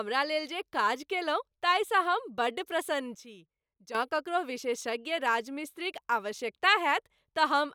हमरा लेल जे काज कयलहुँ ताहिसँ हम बड्ड प्रसन्न छी। जँ ककरो विशेषज्ञ राजमिस्त्रीक आवश्यकता होयत तऽ हम